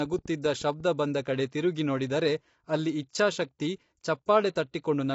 ನಗುತ್ತಿದ್ದ ಶಬ್ದ ಬಂದ ಕಡೆಗೆ ತಿರುಗಿ ನೋಡಿದರೆ ಅಲ್ಲಿ ಇಚ್ಛಾಶಕ್ತಿ ಚಪ್ಪಾಳೆ ತಟ್ಟಿಕೊಂಡು